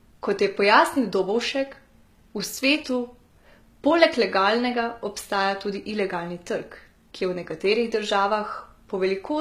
Kot je pojasnil Dobovšek, v svetu poleg legalnega obstaja tudi ilegalni trg, ki je v nekaterih državah po velikosti